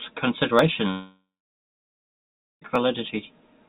considerations, validity.